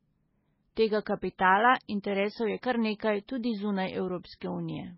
Tega kapitala, interesov je kar nekaj, tudi zunaj Evropske unije.